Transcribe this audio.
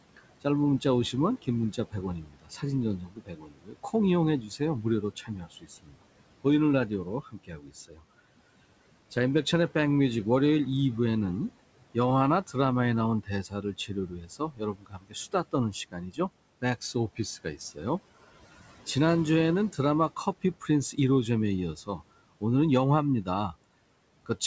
짧은 문자 오시면 긴 문자 100원입니다. 사진 전송도 100원이고요. 콩 이용해 주세요. 무료로 참여할 수 있습니다. 보이는 라디오로 함께하고 있어요. 자, 인백천의 백뮤직 월요일 2부에는 영화나 드라마에 나온 대사를 재료로 해서 여러분과 함께 수다 떠는 시간이죠. 백스 오피스가 있어요. 지난주에는 드라마 커피 프린스 1호점에 이어서 오늘은 영화입니다. 그